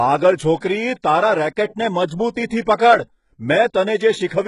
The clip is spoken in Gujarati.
પાગલ છોકરી. તારા રેકેટને મજબૂતીથી પકડ. મેં તને જે શીખવ્યું